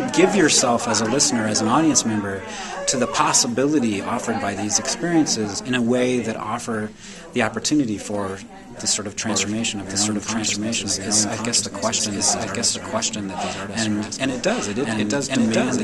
give yourself as a listener, as an audience member, to the possibility offered by these experiences in a way that offer the opportunity for this sort of transformation of your own consciousness is, is I guess the question that these artists are asking and and it does it, it, it does demand